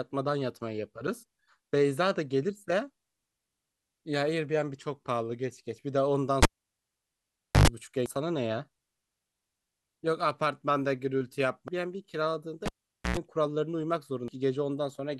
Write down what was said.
Yatmadan yatmayı yaparız. Beyza da gelirse ya Airbnb çok pahalı geç geç. Bir de ondan buçuk en Sana ne ya? Yok apartmanda gürültü yapmayın. Airbnb kiraladığında kurallarına uymak zorundasın. ki gece ondan sonra